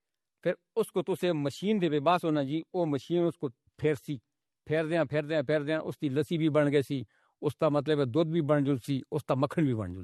پھر اُسکو تُسے مشین وی باس۔ ہونا جی اوہ مشین کو پھیر سے پھیر دے۔ پھیر دے۔ پھیر اُسے لسی وی بن گئے سی اُسکا۔ مطلب دُودھ وی بنجل سی اُسکا۔ مکھن وی بنجل